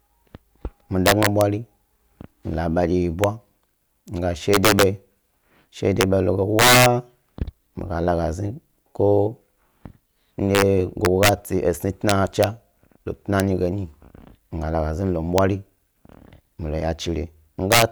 mi dgbma bwari mi la ɓa godye wyebwa mi lo shiwo che ɓayi, shiwo de ba yi lo ge wah mi ga la ga zni ko ndye gogo go tsi esni tnachna lo tnanyi ge nyi iga la zni mi lo mi bwari milo ya chire, mi ga